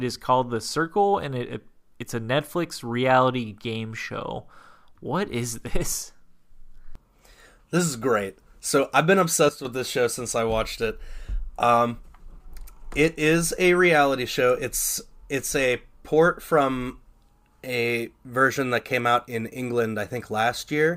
is called The Circle, and it, it it's a Netflix reality game show. What is this? This is great. So I've been obsessed with this show since I watched it. Um, it is a reality show. It's it's a port from a version that came out in England, I think, last year,